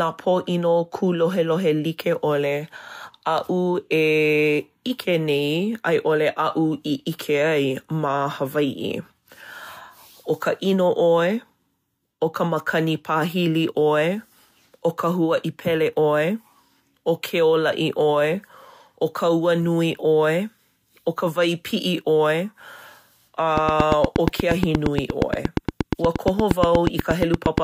pōʻino kūlohelohe like ʻole aʻu e ʻike nei, a i ʻole, aʻu i ʻike ai ma Hawaiʻi. ʻO ka ʻino ʻoe. ʻO ka makani pāhili ʻoe. ʻO ka huaʻi pele ʻoe. ʻO ke ōlaʻi ʻoe. ʻO ka ua nui ʻoe. ʻO ka wai piʻi ʻoe. A ʻo ke ahi nui ʻoe. Ua koho wau i ka helu papa